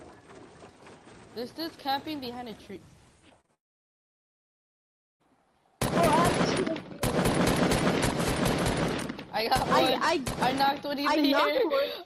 This dude's camping behind a tree. I got one. I, I, I knocked one in I the knocked air. One.